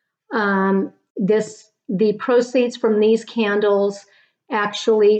Um, this The proceeds from these candles actually